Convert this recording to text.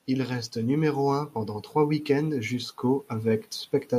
Il reste numéro un pendant trois week-end jusqu'au avec spectateurs